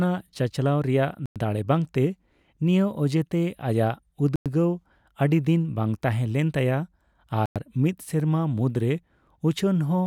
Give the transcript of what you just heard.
ᱟᱜ ᱪᱟᱪᱟᱞᱟᱣ ᱨᱮᱭᱟᱜ ᱫᱟᱲᱮ ᱵᱟᱝᱛᱮ ᱱᱤᱭᱟᱹ ᱚᱡᱮᱛᱮ ᱟᱭᱟᱜ ᱩᱫᱜᱟᱹᱣ ᱟᱹᱰᱤᱫᱤᱱ ᱵᱟᱝ ᱛᱟᱸᱦᱮ ᱞᱮᱱ ᱛᱟᱭᱟ ᱟᱨ ᱢᱤᱥ ᱥᱮᱨᱢᱟ ᱢᱩᱫᱨᱮ ᱩᱪᱷᱟᱹᱱ ᱦᱚᱸ